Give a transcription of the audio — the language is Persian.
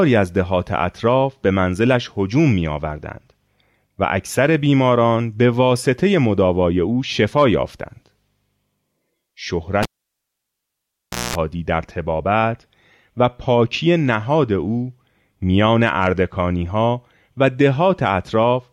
از دهات اطراف به منزلش هجوم می آوردند و اکثر بیماران به واسطه مداوای او شفا یافتند. شهرت میرزاهادی در تبابت و پاکی نهاد او میان اردکانی ها و دهات اطراف